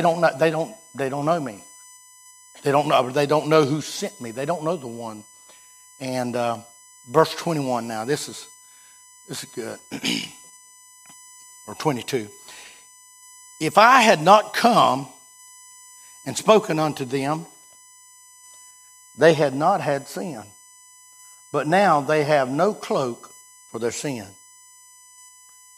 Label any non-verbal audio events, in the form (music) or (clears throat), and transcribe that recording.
don't know, they don't, they don't know me. They don't know, they don't know who sent me. They don't know the one. And uh, verse 21 now, this is this is good. (clears throat) or 22. If I had not come and spoken unto them, they had not had sin. But now they have no cloak for their sin.